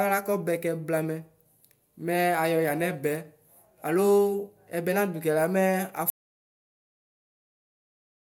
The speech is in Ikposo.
aɣla kɔbɛkɛ blamɛ, mɛ ayɔ yanɛbɛ alo ɛbɛ nadukɛ la mɛ naɣla